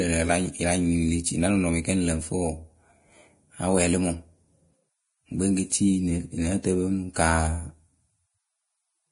lǝ̈ ŋlǝ̈ a la nyɩŋ lë tie la nɔnɔmɛ kǝ́ ŋ lǝ ŋ fɨ wɔɔ, a wɛɛlɩ mɨ ŋwǝ ŋwǝ ŋkpɛ ŋ ke tii nǝ ǝtǝpǝ ŋ kaa